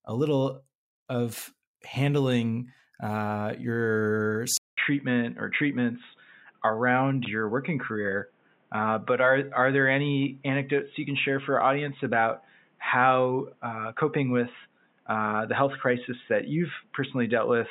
a little of handling uh, your self treatment or treatments around your working career. Uh, but are are there any anecdotes you can share for our audience about how uh, coping with uh, the health crisis that you've personally dealt with